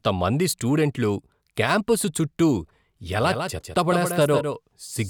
కొంతమంది స్టూడెంట్లు క్యాంపస్ చుట్టూ ఎలా చెత్త పడేస్తారో,